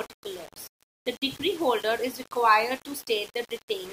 particulars. The decree holder is required to state the details